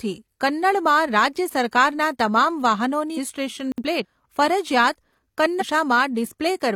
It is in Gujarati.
કન્નડમાં રાજ્ય સરકારના તમામ વાહનોની રજિસ્ટ્રેશન પ્લેટ ફરજિયાત કન્નડ ભાષામાં ડિસ્પ્લે